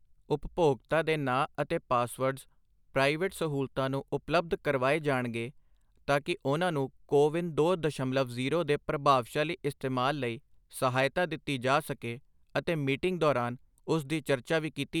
ਉਪਭੋਗਤਾ ਦੇ ਨਾਂ ਅਤੇ ਪਾਸਵਰਡਜ਼ ਪ੍ਰਾਈਵੇਟ ਸਹੂਲਤਾਂ ਨੂੰ ਉਪਲਬਧ ਕਰਵਾਏ ਜਾਣਗੇ ਤਾਕੀ ਉਨ੍ਹਾਂ ਨੂੰ ਕੋਵਿਨ ਦੋ ਦਸ਼ਮਲਵ ਜੀਰੋ ਦੇ ਪ੍ਰਭਾਵਸ਼ਾਲੀ ਇਸਤੇਮਾਲ ਲਈ ਸਹਾਇਤਾ ਦਿੱਤੀ ਜਾ ਸਕੇ ਅਤੇ ਮੀਟਿੰਗ ਦੌਰਾਨ ਉਸ ਦੀ ਚਰਚਾ ਵੀ ਕੀਤੀ